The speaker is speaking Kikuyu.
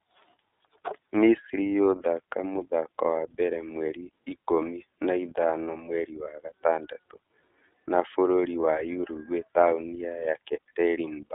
Misiri yũthaka mũthako wa mbere mweri ikũmi na ithano mweri wa gatandatũ na bũrũri wa Uruguay taoni ya Yekaterinburg